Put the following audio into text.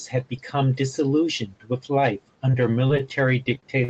had become disillusioned with life under military dictatorship.